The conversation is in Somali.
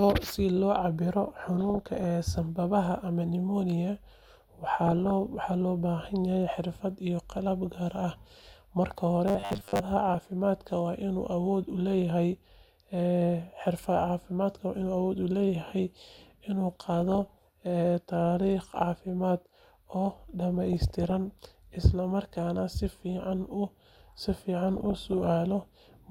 loo cabbiro xanuunka sambabada ama pneumonia, waxaa loo baahan yahay xirfado iyo qalab gaar ah. Marka hore, xirfadlaha caafimaadka waa inuu awood u leeyahay inuu qaado taariikh caafimaad oo dhamaystiran isla markaana si fiican u su’aalo